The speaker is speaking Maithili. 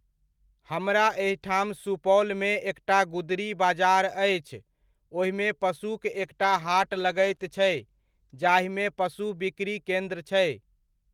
हमरा एहिठाम सुपौलमे एकटा गुदड़ी बाजार अछि, ओहिमे पशुक एकटा हाट लगैत छै, जाहिमे पशु बिक्री केन्द्र छै।